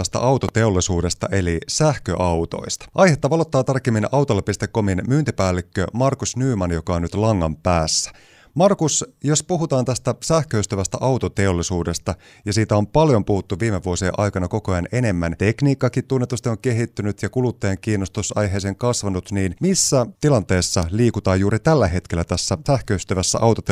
autoteollisuudesta eli sähköautoista. Aihetta valottaa tarkemmin autolla.comin myyntipäällikkö Markus Nyyman, joka on nyt langan päässä. Markus, jos puhutaan tästä sähköistyvästä autoteollisuudesta, ja siitä on paljon puhuttu viime vuosien aikana koko ajan enemmän, tekniikkakin tunnetusti on kehittynyt ja kuluttajien kiinnostus aiheeseen kasvanut, niin missä tilanteessa liikutaan juuri tällä hetkellä tässä sähköistyvässä